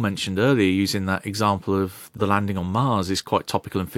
mentioned earlier, using that example of the landing on Mars is quite topical and